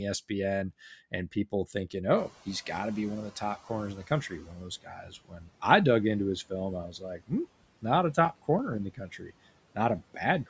ESPN, and people thinking, "Oh, he's got to be one of the top corners in the country." One of those guys. When I dug into his film, I was like, hmm, "Not a top corner in the country, not a bad